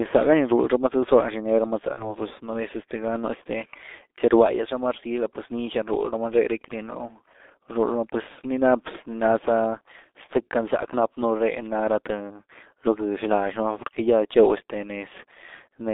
zëity gá ni ruul ramá zëity gá zlúa rniné ramá zá pues nú vez este gánu esté txi rvayázramá rzíhlñ ah pues nixáz ruul rama réh riquy rninu ruul rama pues nii ná pues ni náza zty galzack ni napnuh ree nára th logëx lax núh por que yá de txew este nez-nez